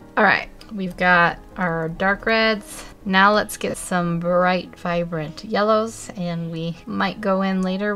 All right, we've got our dark reds. Now let's get some bright, vibrant yellows, and we might go in later